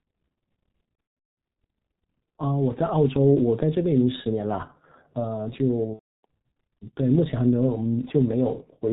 啊、我在澳洲，我在这边已经十年了，呃，就对，目前还没有嗯就没有回